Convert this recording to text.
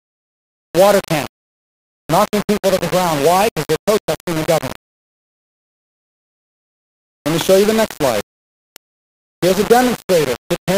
water cannons, knocking people to the ground. Why? Because they're protesting the government. Let me show you the next slide. Here's a demonstrator detained